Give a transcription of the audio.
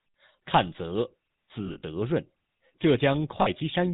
阚泽字德润，浙江会稽山